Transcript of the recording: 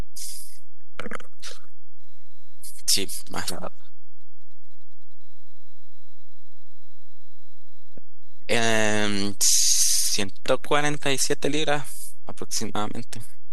Sí, más lado. Em, ciento cuarenta y siete libras aproximadamente.